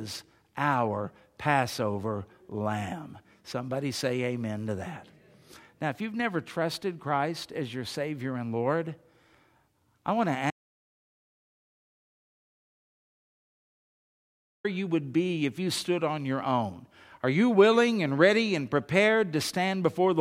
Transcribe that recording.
our Passover lamb. Somebody say amen to that. Now, if you've never trusted Christ as your Savior and Lord, I want to ask you would be if you stood on your own. Are you willing and ready and prepared to stand before the